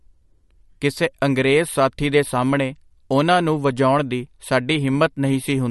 ਕਿਸੇ ਅੰਗਰੇਜ਼ ਸਾਥੀ ਦੇ ਸਾਹਮਣੇ ਉਹਨਾਂ ਨੂੰ ਵਜਾਉਣ ਦੀ ਸਾਡੀ ਹਿੰਮਤ ਨਹੀਂ ਸੀ